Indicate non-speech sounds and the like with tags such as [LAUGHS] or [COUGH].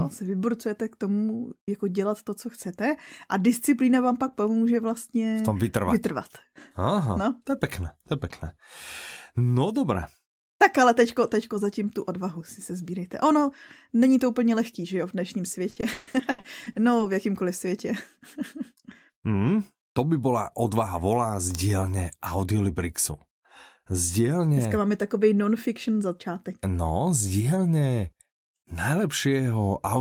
se vyburcujete k tomu, jako dělat to, co chcete a disciplína vám pak pomůže vlastně v tom vytrvat. vytrvat. Aha, no. to je pěkné, to je pěkné. No dobré. Tak ale teďko, teďko zatím tu odvahu si se sbírejte. Ono, není to úplně lehký, že jo, v dnešním světě. [LAUGHS] no, v jakýmkoliv světě. [LAUGHS] mm, to by byla odvaha volá z dílně Audiolibrixu. Z dielne... Dneska máme takový non-fiction začátek. No, z dielne najlepšieho